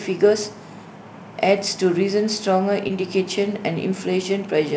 figures adds to recent stronger and inflation pressure